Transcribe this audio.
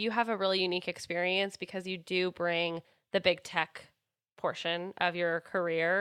you have a really unique experience because you do bring the big tech portion of your career,